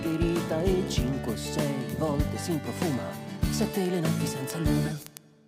Margherita e cinque o sei volte si improfuma, sette le notti senza luna.